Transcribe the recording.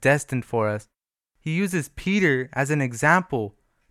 destined for us. He uses Peter as an example